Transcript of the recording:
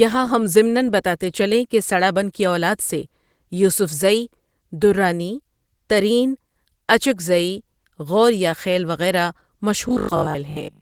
یہاں ہم ضمناً بتاتے چلیں کہ سڑابن کی اولاد سے یوسفزئی، درانی، ترین، اچکزئی، غوریا خیل وغیرہ مشہور قبائل ہیں